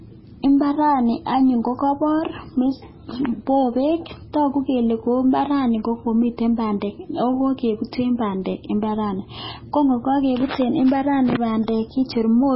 mbarani kokaipor anyun mopek ako kokipute pandek mbarani kecheru